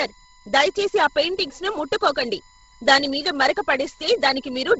దయచేసి ఆ పెయింటింగ్స్ని ముట్టుకోకండి! దాని మీద మరక పడేస్తే దానికి మీరు